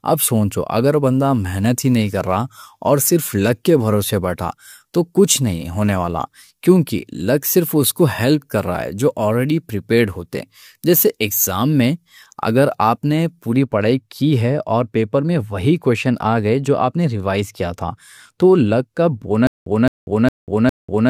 اب سوچو اگر بندہ محنت ہی نہیں کر رہا اور صرف لگ کے بھروسے بیٹھا تو کچھ نہیں ہونے والا کیونکہ لگ صرف اس کو ہیلپ کر رہا ہے جو آلریڈی پریپیئرڈ ہوتے۔ جیسے ایگزام میں اگر آپ نے پوری پڑھائی کی ہے اور پیپر میں وہی کوئسچن آگئے جو آپ نے ریوائز کیا تھا تو لگ کا بونس